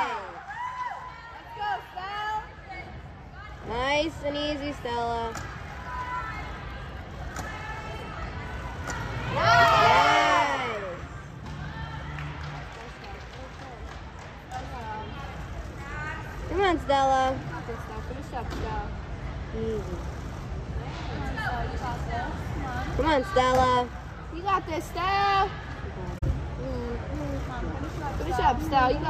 Nice and easy, Stella. Come on, Stella. Come on, Stella. You got this, Stella. Finish up, Stella. You